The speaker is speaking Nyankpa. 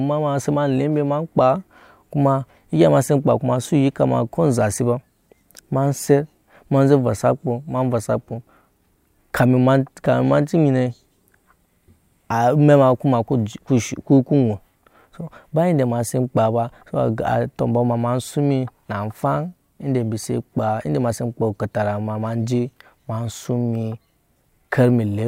ema ma si mba lee mbe ema kpaa kuma egya ema si kpaa kuma su ba yika ko inzasi ba ema set ema ze envɔ sa kpo ema si kpaa kuma su ba yika ko inzasi ba ema set em ze envɔ sa kpo ema vɔsa kpa kami ema kami ema ci nyine ba ende amɛk ma ku ŋun ema si nkpaa ba so atɔmbɔ ema suŋ ema nsuŋ emi na afaŋ ende embi si kpaa ende ema si ŋkpaa ekatara ema je ema je ema suŋ ker emi lee